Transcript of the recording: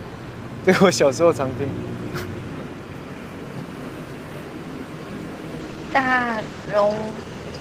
个我小时候常听。大荣，